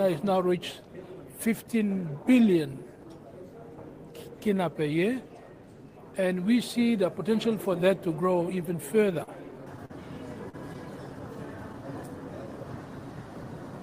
has now reached 15 billion kina per year, and we see the potential for that to grow even further.